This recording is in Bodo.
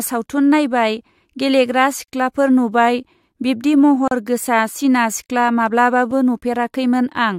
सावथुन नायबाय, गेलेग्रा सिख्लाफोर नुबाय, बिब्दि महर गोसा चीना सिख्ला माब्लाबाबो नुफेराखैमोन आं।